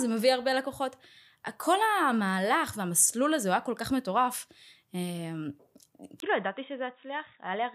זה מביא הרבה לקוחות. כל המהלך והמסלול הזה הוא היה כל כך מטורף. אמ, כאילו ידעתי שזה יצליח, היה לי